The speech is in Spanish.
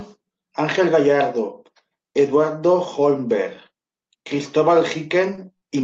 Ángel Gallardo, Eduardo Holmberg, Cristóbal Hicken, y